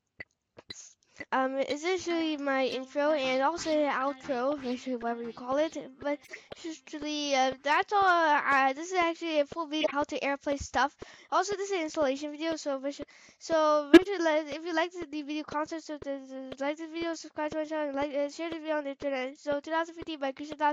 um, it's actually my intro and also outro, which is whatever you call it. But actually, uh, that's all. Uh, this is actually a full video how to AirPlay stuff. Also, this is an installation video. So, which, so which, if you like the, video concept, so the, the, like this video, subscribe to my channel, and like uh, share the video on the internet. So, 2015 by Krishna Das.